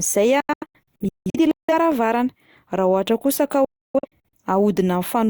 dikan'izay a mihidy ilay varavarana, raha ohatra kosa ka hoe ahodina